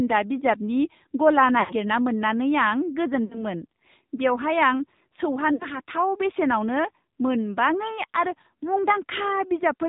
बिजाबनि गला नागिरना मोन्नानै आं गोजोनदोंमोन। बेवहाय आं सौहानो हाथाव बेसेनावनो मोनबाङै आरो मुंदांखा बिजाबफोर